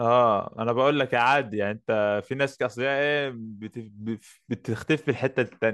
اه انا بقول لك يا عادي يعني انت في ناس اصل هي ايه بت... بت- بتختفي في الحته التانيه